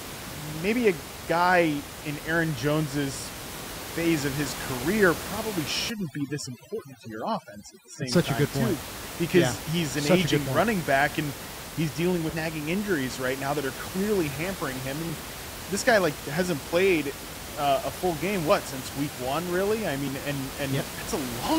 maybe a guy in Aaron Jones's phase of his career probably shouldn't be this important to your offense at the same That's such time a good too, point. because yeah. he's an such aging running back and he's dealing with nagging injuries right now that are clearly hampering him. I mean, this guy like hasn't played uh, a full game what since week 1 really? I mean, and and yep. it's a long